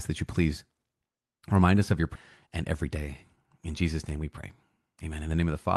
that you please remind us of your and every day. In Jesus' name we pray. Amen. In the name of the Father